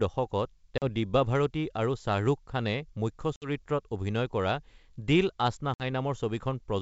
দশকত, তেওঁ দিব্যা ভাৰতী আৰু শ্বাহৰুখ খানে মুখ্য চৰিত্ৰত অভিনয় কৰা দিল আশ্না হায় নামৰ ছবিখন